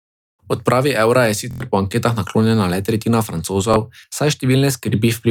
Odpravi evra je sicer po anketah naklonjena le tretjina Francozov, saj številne skrbi vpliv